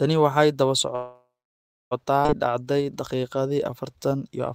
Tani waxay daba socotaa dhacday daqiiqadii afartan iyo